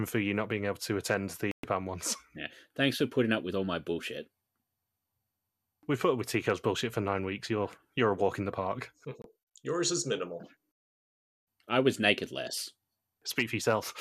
for you not being able to attend the Japan ones. Yeah. Thanks for putting up with all my bullshit. We've put up with Tico's bullshit for nine weeks. You're you're a walk in the park. Yours is minimal. I was naked less. Speak for yourself.